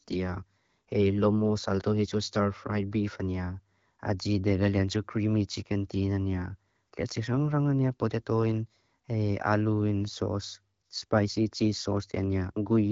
nia. Lomo salto hitu stir fried beef nia. Aji degalian tu creamy chicken tina nia. Tia tisa nga nga nia potato nia. Alu nia nia. Spicy cheese sauce nia. Ngui